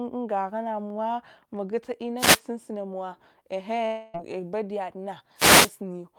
unga hangamowa magattu inunda dasunsunamowa